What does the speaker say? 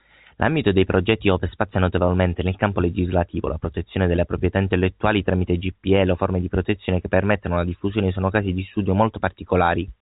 L'ambito dei progetti open spazia notevolmente nel campo legislativo, la protezione delle proprietà intellettuali tramite GPL o forme di protezione che permettano la diffusione sono casi di studio molto particolari.